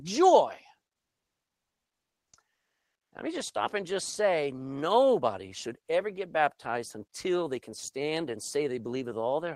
joy. Let me just stop and just say nobody should ever get baptized until they can stand and say they believe with all their